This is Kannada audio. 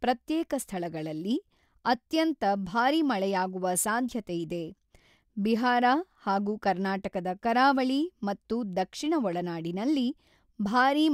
ಪ್ರತ್ಯೇಕ ಸ್ಥಳಗಳಲ್ಲಿ ಅತ್ಯಂತ ಭಾರಿ ಮಳೆಯಾಗುವ ಸಾಧ್ಯತೆಯಿದೆ ಬಿಹಾರ ಹಾಗೂ ಕರ್ನಾಟಕದ ಕರಾವಳಿ ಮತ್ತು ದಕ್ಷಿಣ ಒಳನಾಡಿನಲ್ಲಿ ಭಾರಿ